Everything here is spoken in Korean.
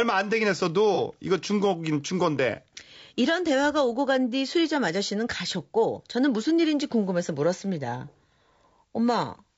안 되긴 했어도 이거 중고긴 중건데. 이런 대화가 오고 간 뒤 수리점 아저씨는 가셨고 저는 무슨 일인지 궁금해서 물었습니다. 엄마,